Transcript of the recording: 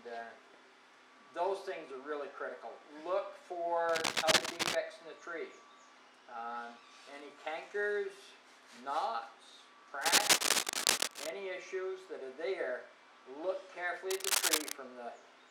uh, those things are really critical. Look for other defects in the tree. Uh, any cankers, knots, cracks, any issues that are there, look carefully at the tree from the